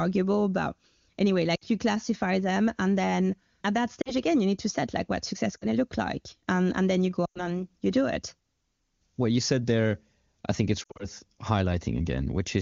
arguable, but anyway, like you classify them and then at that stage again you need to set like what success is going to look like and and then you go and you do it what you said there I think it's worth highlighting again, which is